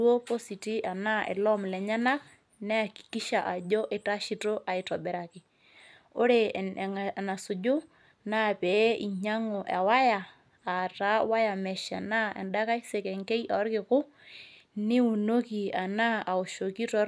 irpositi ashu iloom lenyenak niakikisha ajo itasheito aitobiraki, ore enasuju naa pee inying'u e wire aa taa wiremesh arashu enaa enda nkai sekengei orkiku niunoki enaa aoshoki